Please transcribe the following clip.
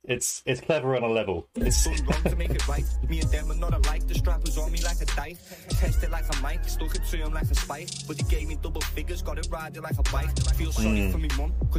it's it's clever on a level. It's wrong to make it right. Me and them are not alike. The strap was on me like a dice. Test it like a mic, stuck it to him like a spike. But he gave me double figures, got it riding like a bike. Feel sorry mm. for me mom. cause